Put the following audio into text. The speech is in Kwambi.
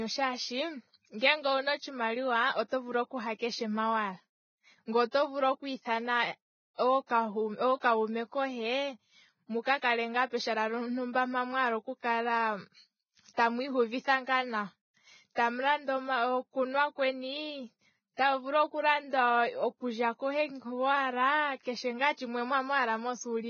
shaashi, ngeenge owuna otshimaliwa, oto vulu okuha naampa waala, ngweye oto vulu okwiithana ookuume kohe, muka kale ngaa peshala lyontumba mpa mwaala oku kala, tamu ihuvitha ngaa nawa, tamu vulu okulanda okunwa kweni, tamu ihuvitha ngaa nawa, tamu landa okulya kweni, okulya kohe hu waala mos muli